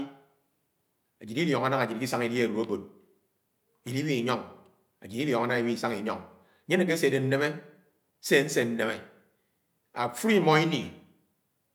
ajid iliọngọ nángá iké sañgá ili alólóbód iliwi inyòng ajid iliongo nañga iwi isañga ingong. Anye áneké se ádé neme se anéké sé nse nemé. Afuli imo ini